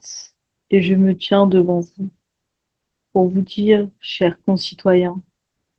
et je me tiens devant vous pour vous dire, chers concitoyens,